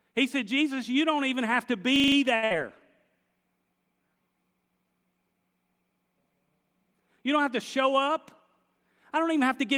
He said, Jesus, you don't even have to be there. You don't have to show up. I don't even have to get